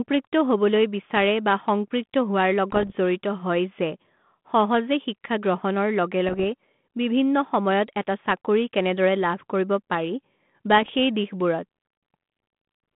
সংপৃক্ত হ'বলৈ বিচাৰে বা সংপৃক্ত হোৱাৰ লগত জড়িত হয় যে সহজে শিক্ষা গ্ৰহণৰ লগে লগে বিভিন্ন সময়ত এটা চাকৰি কেনেদৰে লাভ কৰিব পাৰি বা সেই দিশবোৰত